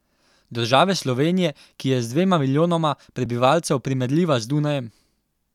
Države Slovenije, ki je z dvema milijonoma prebivalcev primerljiva z Dunajem?